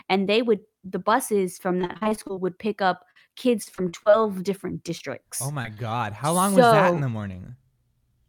and they would the buses from that high school would pick up kids from 12 different districts. Oh my god. How long so, was that in the morning?